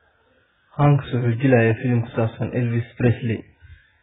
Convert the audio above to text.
Hanks wuxuu jilay filim ku saabsan Elvis Presley.